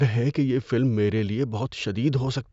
ہے کہ یہ فلم میرے لیے بہت شدید ہو سکتی